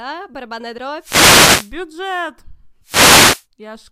это барабанная дробь. Бюджет! Я аж